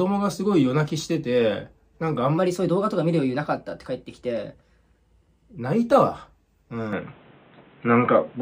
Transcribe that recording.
供がすごい夜泣きしてて、なんかあんまりそういう動画とか見る余裕なかったって帰ってきて、泣いたわ。うん。なんか